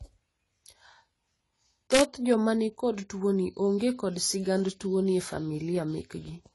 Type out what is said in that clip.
thocth joma nikod tuoni onge kod sigand tuoni e familia mekgi